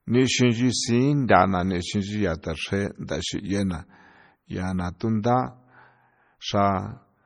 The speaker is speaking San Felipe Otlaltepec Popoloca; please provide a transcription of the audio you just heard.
nixi nchi xintha na nexi nchia thaxre nda xi'iena ya na tunda xra